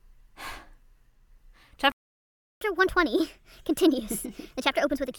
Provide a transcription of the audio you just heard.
chapter 120 continues. the chapter opens with